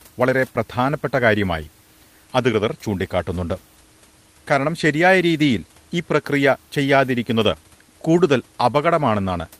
വളരെ പ്രധാനപ്പെട്ട കാര്യമായി അധികൃതർ ചൂണ്ടിക്കാട്ടുന്നുണ്ട് കാരണം ശരിയായ രീതിയിൽ ഈ പ്രക്രിയ ചെയ്യാതിരിക്കുന്നത് കൂടുതൽ അപകടമാണെന്നാണ്